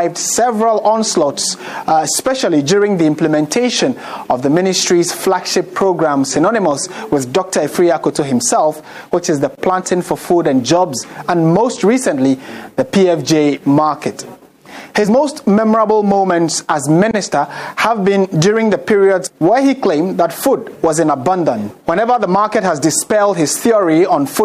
several onslaughts, uh, especially during the implementation of the ministry's flagship program synonymous with Dr. Afriyie Akoto himself, which is the Planting for Food and Jobs, and most recently, the PFJ market. His most memorable moments as minister have been during the periods where he claimed that food was in abundance. Whenever the market has dispelled his theory on food